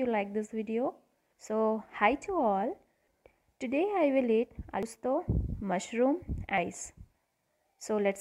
you like this video so hi to all today i will eat aloo posto mushroom and rice so let's